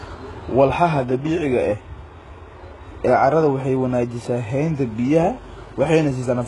Walxaha dabiiciga ah ee carrada waxay wanaajisaa haynta biyaha waxayna siisaa